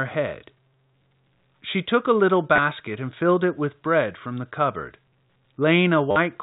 head. She took a little basket and filled it with bread from the cupboard, laying a white